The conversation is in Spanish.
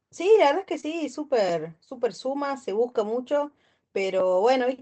Sí, la verdad es que sí, súper, súper suma, se busca mucho, pero bueno,